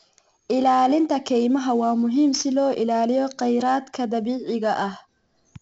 Ilaalinta kaymaha waa muhiim si loo ilaaliyo khayraadka dabiiciga ah.